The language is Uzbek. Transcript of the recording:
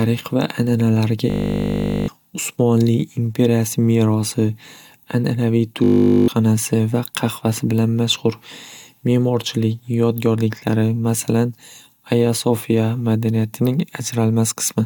tarix va an'analarga usmoniy imperiyasi merosi an'anaviy turk oshxonasi va qahvasi bilan mashxur memorchilik yodgorliklari masalan ayasofiya madaniyatining ajralmas qismi.